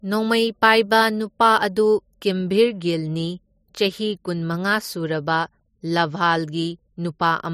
ꯅꯣꯡꯃꯩ ꯄꯥꯢꯕ ꯅꯨꯄꯥ ꯑꯗꯨ ꯀꯤꯝꯚꯤꯔ ꯒꯤꯜꯅꯤ, ꯆꯍꯤ ꯀꯨꯟꯃꯉꯥ ꯁꯨꯔꯕ ꯂꯚꯥꯜꯒꯤ ꯅꯨꯄꯥ